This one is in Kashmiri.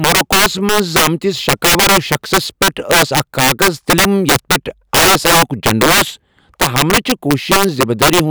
موٚروکو ہَس منٛز زامتِس شک آور شخصس پیٹھ ٲس اکھ کاغذ تلِم یتھ پیٚٹھ آے ایس آے یُک جنٛڈٕ اوس، تہٕ حملہٕ چہِ کوٗشِشہِ ہِنٛزِ ذِمدٲری